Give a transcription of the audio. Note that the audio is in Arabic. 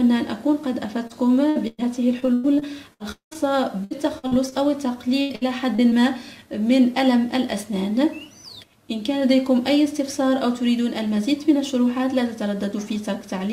أن أكون قد أفدتكم بهذه الحلول الخاصة بالتخلص أو التقليل إلى حد ما من ألم الأسنان إن كان لديكم أي استفسار أو تريدون المزيد من الشروحات لا تترددوا في ترك تعليق